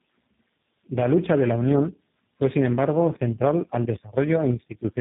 La lucha de la Unión fue sin embargo central al desarrollo institucional